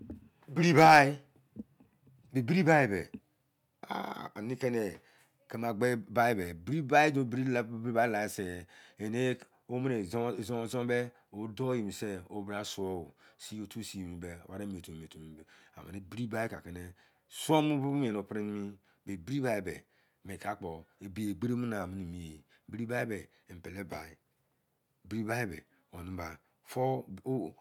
bribai. Be bribai bẹ ah! Ani kẹni kịmị agbe bại bẹ. Bri baiduo mu bribại laa sẹ o. Si otu si mini me wari emi otu emi me. Amini bribai kị akini sụọmọ bibi mien nọ pri nimi. Mẹ bribai be mie k'akpo ebi egberi wo mona mini mi e. Bribai bẹ embẹlẹ bại bribai bẹ